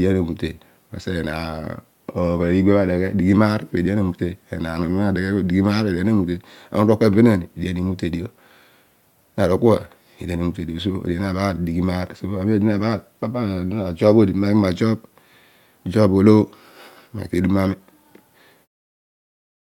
dighi maar pedian omute. obheneer ngbiabho nadeghe akol dighi maar pedian omute. Ana arol kua benaan edian imute dio so dighi maar. ajob odi paami naghi ma job ajob oolo pami uaghi tedum ami agir ibam